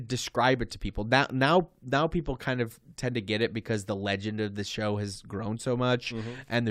describe it to people now now now people kind of tend to get it because the legend of the show has grown so much, mm-hmm. and